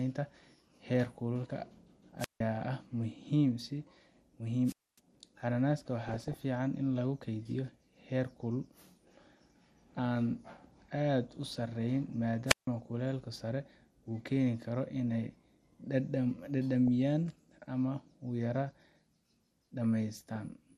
heerkulka ayaa ah mid muhiim Cananaska waxaa fiican in lagu kaydiyo heerkul aan aad u sarreyn, maadaama kulka sare uu keeni karo inay dhadhamiyaan ama u yara dhammaystaan.